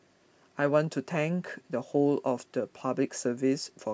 I want to thank the whole of the Public Service for